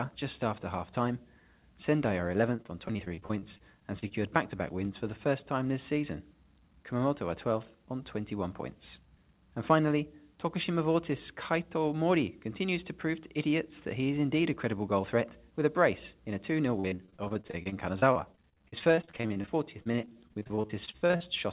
just after half time. Sendai are 11th on 23 points and secured back to back wins for the first time this season. Kumamoto are 12th on 21 points. And finally, Tokushima Vortis Kaito Mori continues to prove to idiots that he is indeed a credible goal threat with a brace in a 2 0 win over Zweigen Kanazawa. His first came in the 40th minute with Vortis' first shot